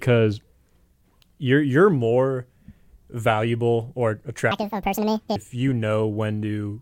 because you're you're more valuable or attractive of a person to me if you know when to